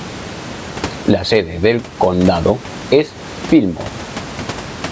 La sede del condado es Fillmore.